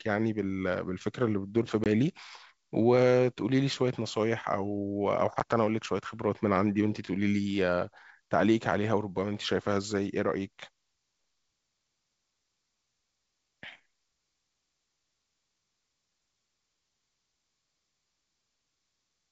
يعني بال- بالفكرة اللي بتدور في بالي وتقولي لي شوية نصايح أو أو حتى أنا أقول لك شوية خبرات من عندي وأنت تقولي لي آه، تعليق عليها وربما أنت شايفاها إزاي إيه رأيك؟